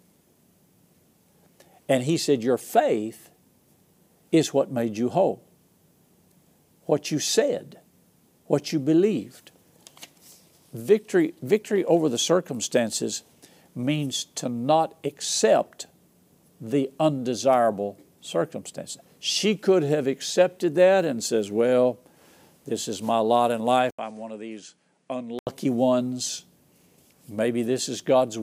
And he said, Your faith is what made you whole. What you said, what you believed. Victory, victory over the circumstances means to not accept the undesirable circumstances. She could have accepted that and says, Well, this is my lot in life. I'm one of these unlucky ones. Maybe this is God's